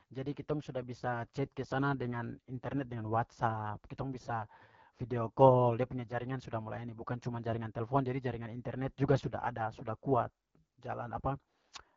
Jadi kitong sudah bisa cek ke sana dengan internet dengan whatsapp, kitong bisa video call, dia punya jaringan sudah melayani, bukan cuman jaringan telfon jadi jaringan internet juga sudah ada sudah kuat.